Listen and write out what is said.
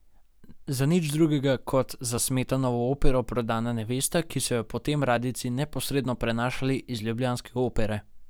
Za nič drugega kot za Smetanovo opero Prodana nevesta, ki so jo potem radijci neposredno prenašali iz ljubljanske opere.